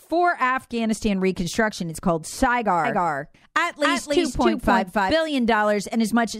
for Afghanistan reconstruction, it's called SIGAR at least $2.5 billion and as much